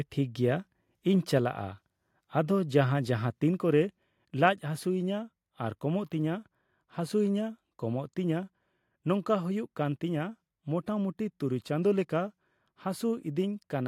ᱴᱷᱤᱠ ᱜᱮᱭᱟ ᱤᱧ ᱪᱟᱞᱟᱜᱼᱟ ᱟᱫᱚ ᱡᱟᱦᱟ ᱡᱟᱦᱟᱛᱤᱱ ᱠᱚᱨᱮ ᱞᱟᱡ ᱦᱟᱹᱥᱩᱭᱤᱧᱟᱹ ᱟᱨ ᱠᱚᱢᱚᱜ ᱛᱤᱧᱟᱹ ᱦᱟᱹᱥᱩᱭᱤᱧᱟᱹ ᱠᱚᱢᱚᱜ ᱛᱤᱧᱟᱹ ᱱᱚᱝᱠᱟ, ᱦᱩᱭᱩᱜ ᱠᱟᱱ ᱛᱤᱧᱟᱹ ᱢᱳᱴᱟᱢᱩᱴᱤ ᱛᱩᱨᱩᱭ ᱪᱟᱸᱫᱚ ᱞᱮᱠᱟ ᱦᱟᱹᱥᱩᱤᱫᱤᱧ ᱠᱟᱱᱟ